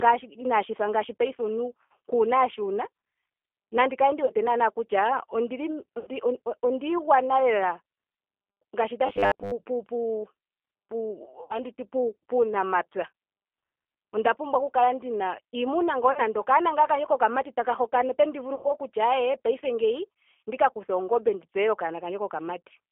ngaashi inaashi fa paife omuntu kuuna sho wuna. nandi kale naana ndi wete kutya ondili ondili onda igwana lela ngaashi tashiya puu- pu- pu otanditi pu- puunamapya. onda pumbwa oku kala ndina iimuna. nando okanona ngaa kokamati taka hokana. otandi vulu ngaa kutya aaye paife ngeyi ondi ka kuthe oonngombe dhi tselele okaana kandje kokamati.